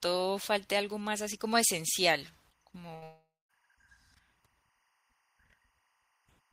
pronto falte algo más así como esencial, como,